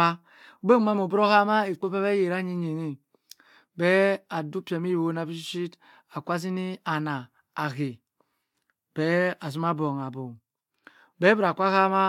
ogbe duma moh biroh hama ekpo abeh yeri anyini beh adu pher mi wona bi shi shi aka zini anah ahe beh azima bongha bom beh bira ka hama